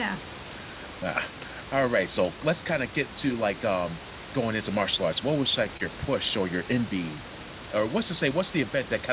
Yeah. Uh, all right, so let's kind of get to like um going into martial arts. What was like your push or your envy or what's to say, what's the event that kind